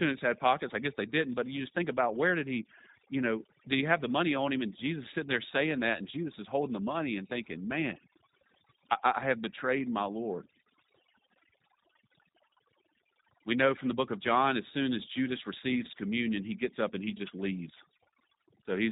tunics had pockets. I guess they didn't, but you just think about where did he, you know, did he have the money on him? And Jesus sitting there saying that, and Judas is holding the money and thinking, man, I, I have betrayed my Lord. We know from the book of John, as soon as Judas receives communion, he gets up and he just leaves. So he's